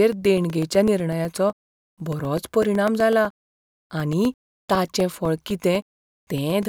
देणगेच्या निर्णयाचो बरोच परिणाम जाला आनी ताचें फळ कितें तें